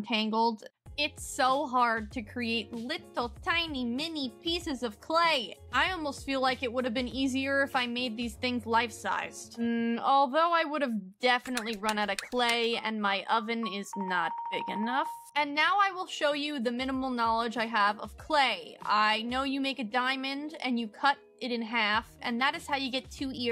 untangled. It's so hard to create little tiny mini pieces of clay. I almost feel like it would have been easier if I made these things life-sized. Mm, although I would have definitely run out of clay and my oven is not big enough. And now I will show you the minimal knowledge I have of clay. I know you make a diamond and you cut it in half, and that is how you get two